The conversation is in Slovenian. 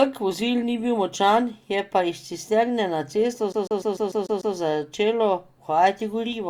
Trk vozil ni bil močan, je pa iz cisterne na cesto začelo uhajati gorivo.